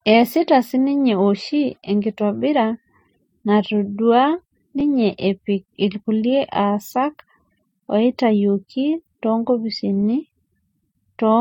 Eesita sininye oshi enkitobira, natodua ninye epik "ilkulia aasak oitayuoki toonkofisi too